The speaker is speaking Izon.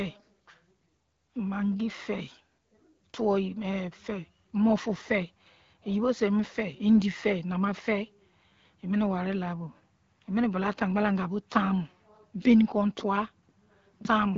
fei, maggi fei, tuo yi me sei fei, moufu fei, eyibose emo fei, indi fei, nima fei emine wari labo emine bolou atangbala naga bo taimune, bein kon tuwa,